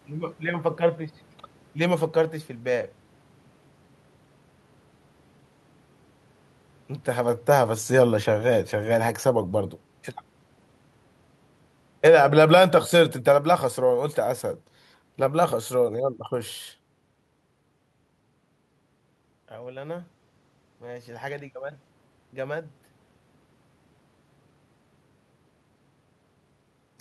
ليه ما ليه ما فكرتش ليه ما فكرتش في الباب انت هبتها بس يلا شغال شغال هكسبك برضو ايه ده قبل قبلها انت خسرت انت قبلها خسران قلت اسد قبلها خسران يلا خش اقول انا ماشي الحاجه دي جماد جماد